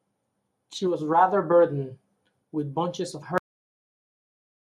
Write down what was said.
She was rather burdened with bunches of